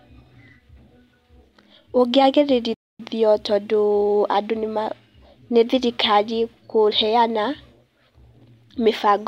Ũngĩagĩrĩrithio tondũ, andũ nĩ thirikari kũheana, mĩbango